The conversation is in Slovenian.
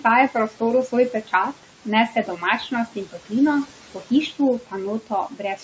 daje prostoru svoj pečat, vnese domačnost in toplino, pohištvu pa noto